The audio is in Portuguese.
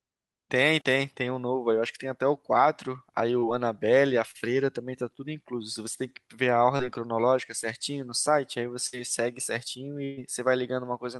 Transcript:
Tem, tem, tem um novo aí. Eu acho que tem até o 4. Aí o Annabelle, a Freira também tá tudo incluso. Você tem que ver a ordem cronológica certinho no site, aí você segue certinho e você vai ligando uma coisa